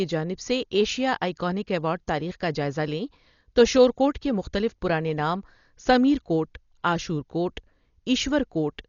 کی جانب سے ایشیا آئی کونک ایوارڈ تاریخ کا جاٸزہ لیں تو شورکوٹ کے مختلف پرانے نام سمیر کوٹ، آشور کوٹ، ایشور کوٹ،